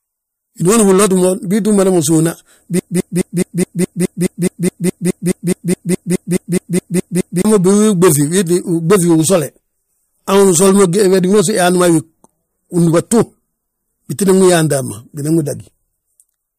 Winooni biloti mo bii ttu mada mo sówna, bigi mo biwi ɓéŧi usole, hanu usol, wédi ma yaanti mo a wi undúbatu, bitinan wi yaanti hamma, binan wi dagi,